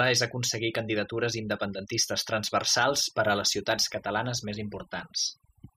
és aconseguir candidatures independentistes transversals per a les ciutats catalanes més importants.